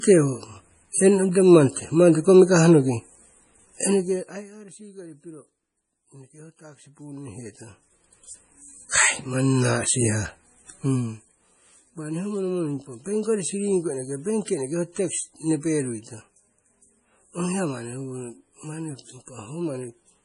end of the month, month komikah noki eneke irc kori piro eneke ho takasi punnihetong, kai manni naa'sihah, bank kori siringko eneke bank ki eneke ho tax neperuitong. ong hiya manni